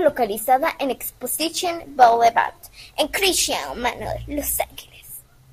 localizada en "Exposition Boulevard" en Crenshaw Manor, Los Ángeles.